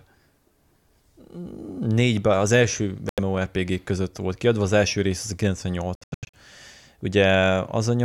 négyben az első MMORPG között volt kiadva, az első rész az 98-as, ugye azon